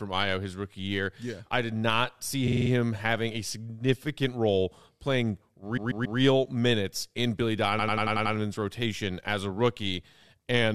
from Ayo his rookie year yeah. i did not see him having a significant role playing real minutes in billy donovan's rotation as a rookie and